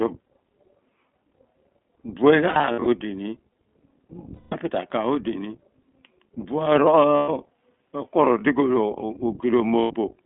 juup bue eghagh odi ni apita ka odini buu okoro di koo gi rom moo boop